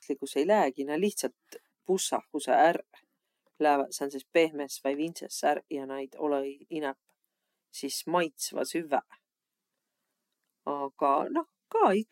ohtligus ei läägiq, nä lihtsält pussahusõq ärq. Lääväq sääntses pehmes vai vindsõs ärq ja naid olõ-i inämb sis maistva süvväq. Aga noh ka